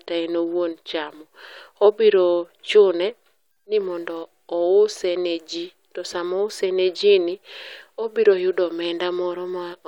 kata en owuon chamo, obiro chune ni mondo ouse ni ji, to sama ouse ne ji ni, obiro yudo omenda moro